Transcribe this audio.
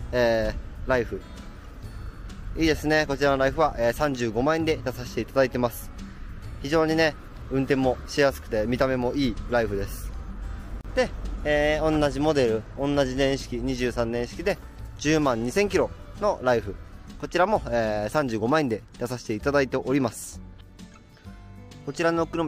えー、ライフいいですねこちらのライフは、えー、35万円で出させていただいてます非常にね運転もしやすくて見た目もいいライフですで、えー、同じモデル同じ年式23年式で10万2000キロのライフこちらも、えー、35万円で出させていただいておりますこちらの車